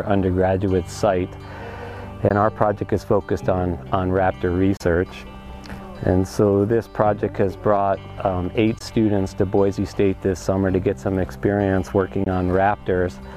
Undergraduate Site. And our project is focused on, on raptor research. And so this project has brought um, eight students to Boise State this summer to get some experience working on raptors